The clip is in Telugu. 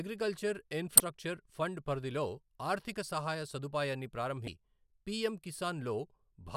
ఏగ్రికల్చర్ ఇన్ ఫ్రాస్ట్రక్చర్ ఫండ్ పరిధిలో ఆర్థిక సహాయ సదుపాయాన్ని ప్రారంభించి, పిఎమ్ కిసాన్ లో